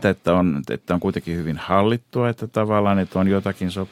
että on, että on kuitenkin hyvin hallittua, että tavallaan että on jotakin